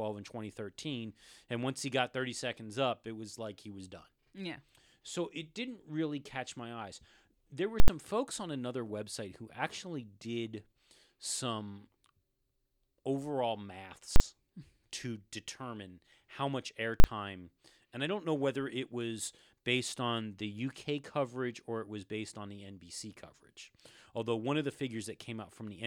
and 2013. And once he got 30 seconds up, it was like he was done. Yeah. So it didn't really catch my eyes. There were some folks on another website who actually did some overall maths to determine how much airtime. And I don't know whether it was based on the UK coverage or it was based on the NBC coverage. Although one of the figures that came out from the